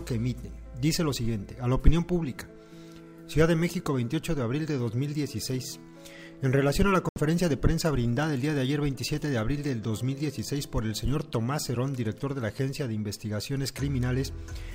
que emiten. Dice lo siguiente, a la opinión pública. Ciudad de México, 28 de abril de 2016. En relación a la conferencia de prensa brindada el día de ayer 27 de abril del 2016 por el señor Tomás Herón, director de la Agencia de Investigaciones Criminales,